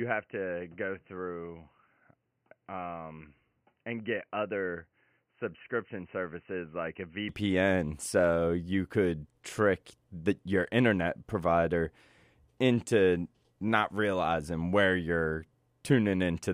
have to go through um, and get other subscription services like a VPN, so you could trick the, your internet provider into not realizing where you're tuning into